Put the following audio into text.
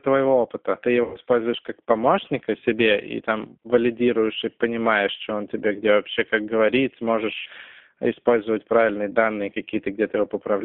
твоего опыта. Ты его используешь как помощника себе и там валидируешь и понимаешь, что он тебе где вообще как говорит, можешь использовать правильные данные какие-то, где-то его поправлять,